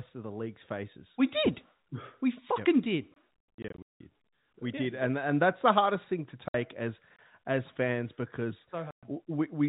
rest of the league's faces. We did. We fucking yep. did. Yeah, we did. We yeah. did. And and that's the hardest thing to take as as fans because so hard. We, we